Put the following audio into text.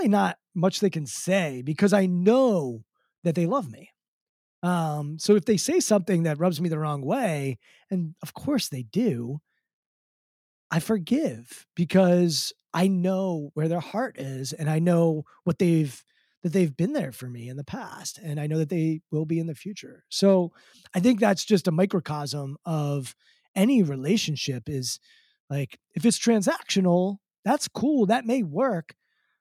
not much they can say because I know that they love me. Um, so if they say something that rubs me the wrong way, and of course they do, I forgive because I know where their heart is and I know what they've that they've been there for me in the past and i know that they will be in the future so i think that's just a microcosm of any relationship is like if it's transactional that's cool that may work